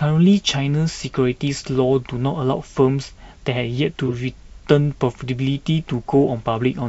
currently China's securities laws do not allow firms that have yet to return to go public on